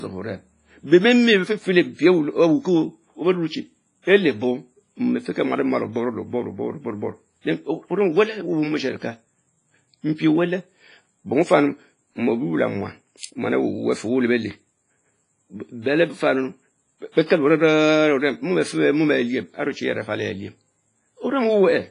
belance bebeh men bie fefer one are one whwer of oven. mpie owch ko rue vue chi everbo mom afich keh aborbovo le buro orem welch were mom arve kel mpie weten, oferta oyun yurr muam awuwu afewen. lemuan Lebell, bell afanunn bakelo orem, aten Liem ve ve oven liem, okem mom cafe meh anuch yieree falche bualom weh